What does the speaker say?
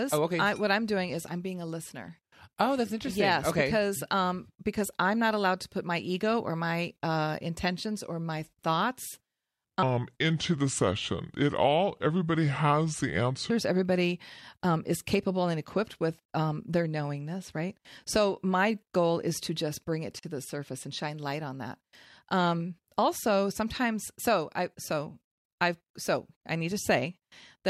Oh, okay. I, what I'm doing is I'm being a listener. oh, that's interesting. Yes, okay. because um, because I'm not allowed to put my ego or my uh, intentions or my thoughts um, into the session. It all everybody has the answers. Everybody um, is capable and equipped with um, their knowingness, right? So my goal is to just bring it to the surface and shine light on that. Um, also, sometimes, so I so I've so I need to say